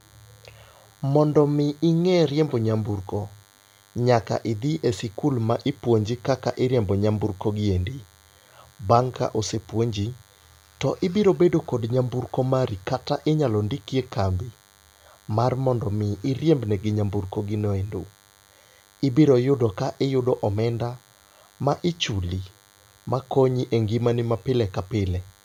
Mondo mi ing'e riembo nyamburko, nyaka idhi e sikul ma ipuonji kaka iriembo nyamburko gieki. Bang' ka osepuonji, to ibiro bedo kod nyamburko mari kata inyalo ndiki e kambi mar mondo mi iriemb negi nyamburko gino ero. Ibiro yudo ka iyudo omenda ma ichuli makonyi e ngimani ma pile kapile.